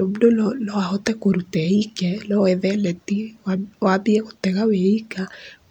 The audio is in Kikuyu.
mũndũ no ahote kũruta e ike. No wethe neti, wambie gũtega wĩ ika,